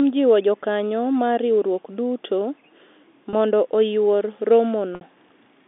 jiwo jokanyo mar riwruok duto mondo oyuor romo no